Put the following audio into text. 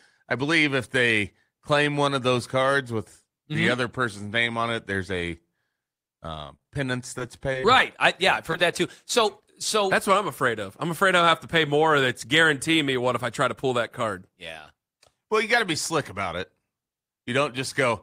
I believe if they claim one of those cards with the mm-hmm. other person's name on it, there's a uh, penance that's paid. Right. I yeah, I've heard that too. So so that's what I'm afraid of. I'm afraid I'll have to pay more that's guaranteeing me what if I try to pull that card. Yeah. Well, you got to be slick about it. You don't just go,